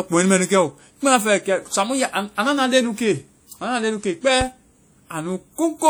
kpɔŋɛ nu mɛ nu kɛ o. Kiimu anda ŋ fɛ, sáamúu ŋge-anda anua leŋnu ke. Anda anua leŋnu ke kpɛɛ. Annu kuŋko!